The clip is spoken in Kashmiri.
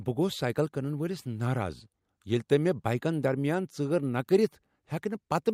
بہٕ گوس سایکل کٕنن وٲلس ناراض ییٚلہ تٔمۍ مے بایكن درمیان ژٲر نہٕ كرِتھ ہیکہ نہٕ پتہٕ